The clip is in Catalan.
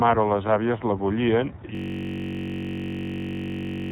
mare o les àvies la bullien